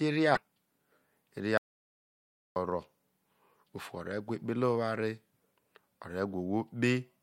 jo̱ ona ona o̱ro̱, ofu ore wha ekpehre oware, o̱ re̱ wha ohwo kpe,